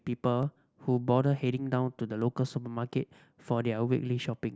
people who bother heading down to the local supermarket for their weekly shopping